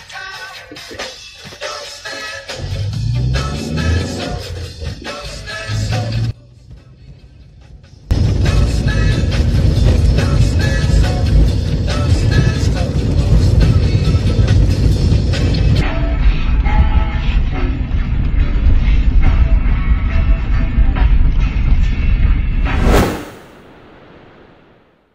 Thanks.